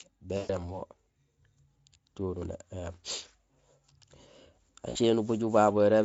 béréén doru éém. Acé nubajul babu érééb